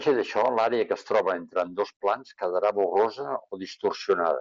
d'això, l'àrea que es troba entre ambdós plans quedarà borrosa o distorsionada.